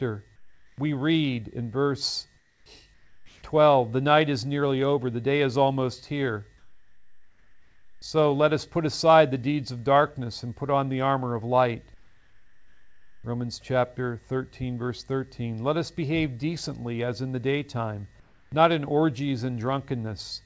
we read in verse 12 The night is nearly over, the day is almost here. So let us put aside the deeds of darkness and put on the armor of light. Romans chapter 13, verse 13. Let us behave decently as in the daytime, not in orgies and drunkenness,